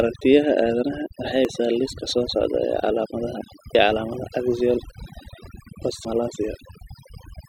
Aragtiyaha Aanadanaha waxay bixisaa liiska soo socda ee calaamadaha iyo calaamadaha Axial osteomalacia.